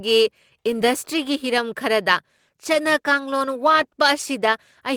ꯏꯟꯗꯁꯇ꯭ꯔꯤꯒꯤ ꯍꯤꯔꯝ ꯈꯔꯗ ꯆꯠꯅ ꯀꯥꯡꯂꯣꯟ ꯋꯥꯠꯄ ꯑꯁꯤꯗ